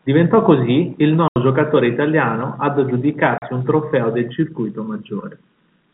Diventò così il nono giocatore italiano ad aggiudicarsi un trofeo del circuito maggiore.